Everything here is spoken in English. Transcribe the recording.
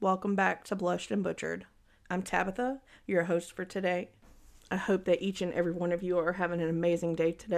Welcome back to Blushed and Butchered. I'm Tabitha, your host for today. I hope that each and every one of you are having an amazing day today.